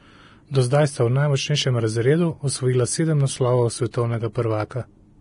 Do zdaj sta v najmočnejšem razredu osvojila sedem naslovov svetovnega prvaka.